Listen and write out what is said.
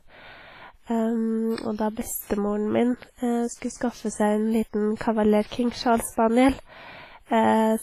Og da bestemoren min skulle skaffe seg en liten Cavalier King Charles Spaniel